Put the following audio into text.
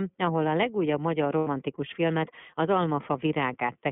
ahol a legújabb magyar romantikus filmet, az Almafa virágát